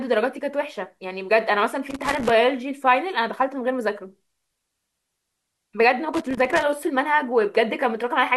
درجاتي كانت وحشة يعني بجد انا مثلا في امتحان البيولوجي الفاينل انا دخلت من غير مذاكرة بجد ما كنت مذاكرة نص المنهج وبجد كان متراكم على